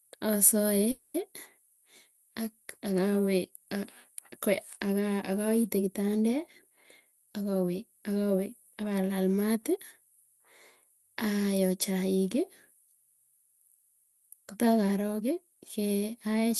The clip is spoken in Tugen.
asae, ak akawee akaite kitande. Akawe akawe apalalmaati, ayoo chaiki, kotaa korik ke, aae